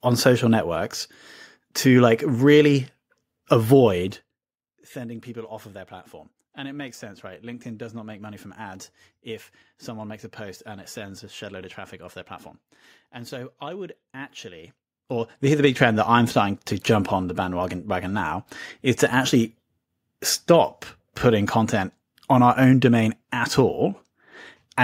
on social networks to like really avoid – sending people off of their platform. And it makes sense, right? LinkedIn does not make money from ads if someone makes a post and it sends a shedload of traffic off their platform. And so I would actually, or here's the big trend that I'm starting to jump on the bandwagon now, is to actually stop putting content on our own domain at all